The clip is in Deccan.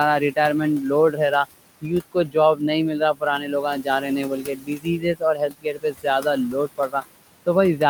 رہا، ریٹائرمنٹ لوڈ پڑ رہا، یوت کوں جاب نہیں مل رہا، پرانے لوگاں جا رہے نہیں، ڈیزیزز اور ہیلتھ کیئر پہ زیادہ لوڈ پڑ رہا۔ تو بھائی،